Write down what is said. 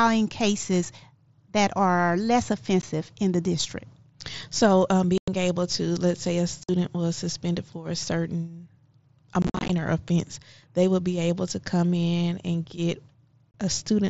cases that are less offensive in the district. So um, being able to let's say a student was suspended for a certain a minor offense, they would be able to come in and get a student